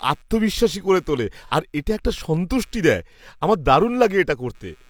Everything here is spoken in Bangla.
আত্মবিশ্বাসী করে তোলে আর একটা সন্তুষ্টি দেয়। আমার দারুণ লাগে এটা করতে।